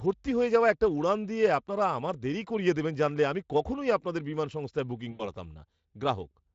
ভর্তি হয়ে যাওয়া একটা উড়ান দিয়ে আপনারা আমার দেরি করিয়ে দেবেন জানলে আমি কখনওই আপনাদের বিমান সংস্থায় বুকিং করাতাম না। গ্রাহক